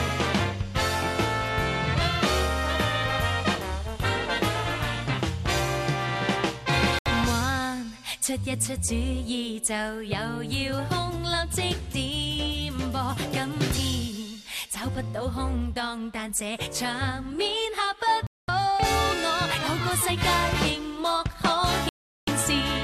出一出主意，就又要控楼即点播。今天找不到空档，但这场面吓不我。有个世界。